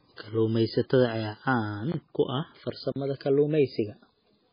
Kalluumeysatada ayaa caan ku ah farsamada kalluumeysiga.